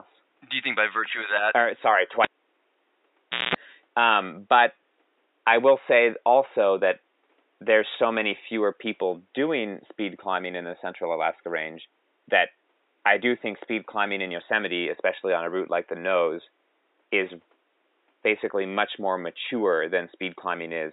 else. Do you think by virtue of that? Or, sorry, twice um, but I will say also that there's so many fewer people doing speed climbing in the Central Alaska Range that I do think speed climbing in Yosemite, especially on a route like the Nose, is basically much more mature than speed climbing is